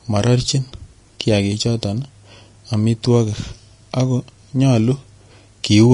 mororchin kiagiik choton omitwogii, ak konyolu kiuun